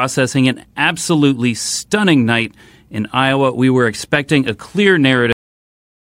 processing an absolutely stunning night in Iowa. We were expecting a clear narrative